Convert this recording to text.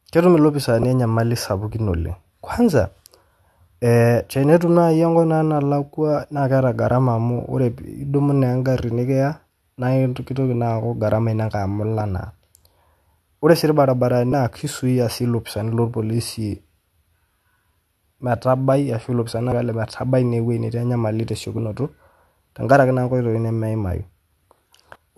Ketum ilopisaani inyamali sapukin oleng kwanza tenetu nai eweji nalakwa naa keata gharama amu idumu naa ing'arii nikiwa anaa iltuktuk naa gharama ina ngae amu ilka naa, ore sii irbaribarani naa keisuuya sii lopisaani loolpolisi metabai ashu ilopisaani sirkali metabai ineweji netii inyamali te siekunoto tengaraki naa nkoitoi nemeimayu,